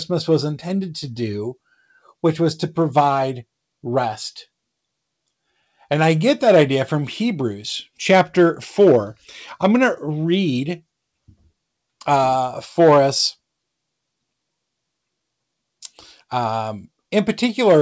Christmas was intended to do, which was to provide rest and I get that idea from Hebrews chapter 4. I'm going to read uh, for us, um, in particular,